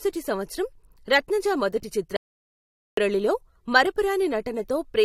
మరుసటి సంవత్సరం, రత్నజ మొదటి చిత్రం, నేనాపిరళిలో మరపురాని నటనతో